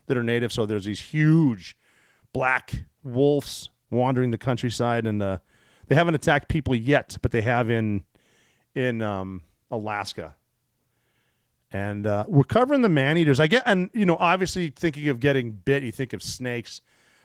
that are native. So, there's these huge black wolves wandering the countryside. And, uh, they haven't attacked people yet, but they have in in um, Alaska. And uh, we're covering the man eaters. I get, and you know, obviously thinking of getting bit, you think of snakes.